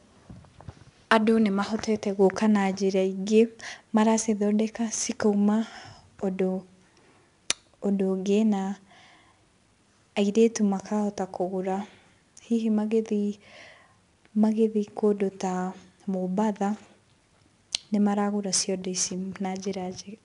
andũ nĩ mahotete gũka na njĩra ingĩ maracithondeka cikauma ũndũ, ũndũ ũngĩ na airĩtu makahota kũgũra hihi magĩthiĩ, magĩthiĩ kũndũ ta Mombatha, nĩmaragũra ciondo icio na njĩra